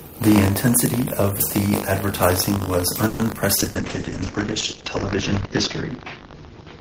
The intensity of the advertising was unprecedented in British television history.